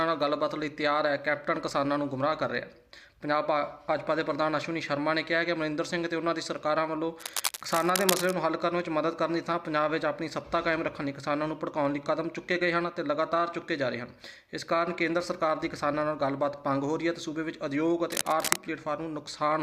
ਨਾਲ ਗੱਲਬਾਤ ਲਈ ਤਿਆਰ ਹੈ ਕੈਪਟਨ ਕਿਸਾਨਾਂ ਨੂੰ ਗੁੰਮਰਾਹ ਕਰ ਰਿਹਾ ਹੈ ਪੰਜਾਬ ਭਾਜਪਾ ਦੇ ਪ੍ਰਧਾਨ ਅਸ਼ਵਨੀ ਸ਼ਰਮਾ ਨੇ ਕਿਹਾ ਕਿ ਅਮਰਿੰਦਰ ਸਿੰਘ ਤੇ ਉਹਨਾਂ ਦੀ ਸਰਕਾਰਾਂ ਵੱਲੋਂ ਕਿਸਾਨਾਂ ਦੇ ਮਸਲੇ ਨੂੰ ਹੱਲ ਕਰਨ ਵਿੱਚ ਮਦਦ ਕਰਨ ਦੀ ਥਾਂ ਪੰਜਾਬ ਵਿੱਚ ਆਪਣੀ ਸੱਤਾ ਕਾਇਮ ਰੱਖਣ ਲਈ ਕਿਸਾਨਾਂ ਨੂੰ ਭੜਕਾਉਣ ਲਈ ਕਦਮ ਚੁੱਕੇ ਗਏ ਹਨ ਤੇ ਲਗਾਤਾਰ ਚੁੱਕੇ ਜਾ ਰਹੇ ਹਨ ਇਸ ਕਾਰਨ ਕੇਂਦਰ ਸਰਕਾਰ ਦੀ ਕਿਸਾਨਾਂ ਨਾਲ ਗੱਲਬਾਤ ਪੰਗ ਹੋ ਰਹੀ ਹੈ ਤੇ ਸੂਬੇ ਵਿੱਚ ਉਦਯੋਗ ਅਤੇ ਆਰਥਿਕ ਪਲੇਟਫਾਰਮ ਨੂੰ ਨੁਕਸਾਨ